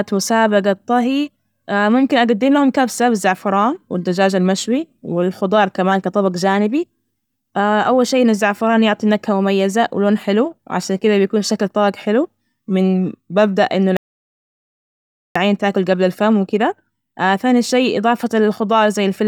مسابجة طهي ممكن أجدملهم كبسة بالزعفران والدجاج المشوي والخضار كمان كطبق جاني. أول شي إن الزعفران يعطي نكهة مميزة ولون حلو، عشان كده بيكون شكل الطبج حلو من مبدء إنه العين تاكل جبل الفم وكده. ثاني شي إضافة للخضار زي